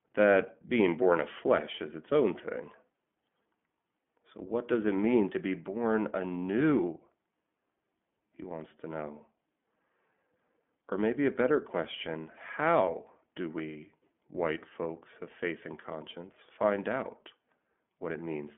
That being born of flesh is its own thing. So, what does it mean to be born anew? He wants to know. Or maybe a better question how do we white folks of faith and conscience find out what it means